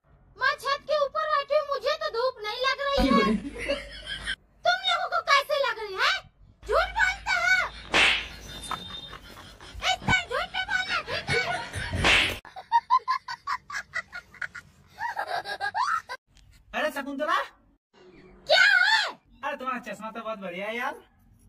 मैं छत के ऊपर बैठी हूँ मुझे तो धूप नहीं लग रही है अरे शकुंतला क्या है अरे तुम्हारा चश्मा तो बहुत बढ़िया है यार